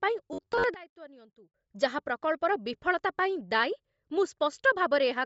ପାଇଁ ଉତ୍ତରଦାୟିତ୍ୱ ନିଅନ୍ତୁ, ଯାହା ପ୍ରକଳ୍ପର ବିଫଳତା ପାଇଁ ଦାୟୀ, ମୁଁ ସ୍ପଷ୍ଟ ଭାବରେ ଏହା